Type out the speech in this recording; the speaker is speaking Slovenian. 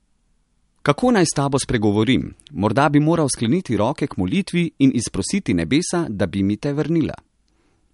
Kako naj s tabo spregovorim, morda bi moral skleniti roke k molitvi in izprositi nebesa, da bi mi te vrnila?